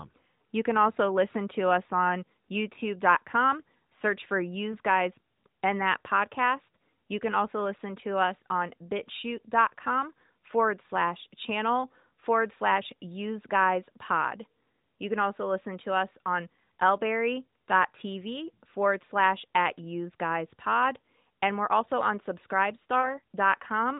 You can also listen to us on youtube.com, search for Use Guys and That podcast. You can also listen to us on bitchute.com forward slash channel forward slash use guys pod. You can also listen to us on lbry.tv forward slash at use guys pod. And we're also on subscribestar.com